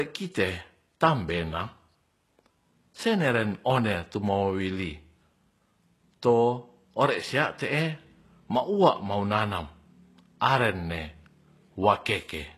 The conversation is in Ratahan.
kite tambena seneren one tumowili to ore sia te'e maua munanam aren ne wakeke